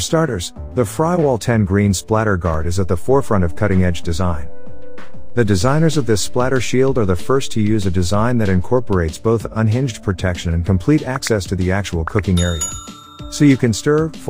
starters, the Frywall 10 Green Splatter Guard is at the forefront of cutting-edge design. The designers of this splatter shield are the first to use a design that incorporates both unhinged protection and complete access to the actual cooking area. So you can stir,